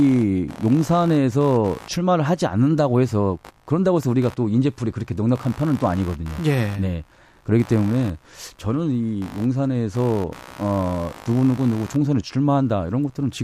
이 용산에서 출마를 하지 않는다고 해서 그런다고 해서 우리가 또 인재풀이 그렇게 넉넉한 편은 또 아니거든요. 예. 네. 그렇기 때문에 저는 이 용산에서 어 누구누구 누구 총선에 출마한다 이런 것들은